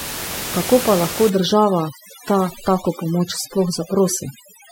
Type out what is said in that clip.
Kako pa lahko država ta tako pomoč sploh zaprosi?